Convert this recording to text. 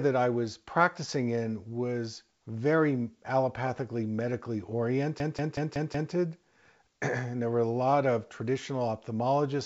that I was practicing in was very allopathically medically oriented. and there were a lot of traditional ophthalmologists